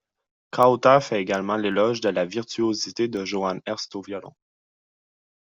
Kraüter fait également l'éloge de la virtuosité de Johann Ernst au violon.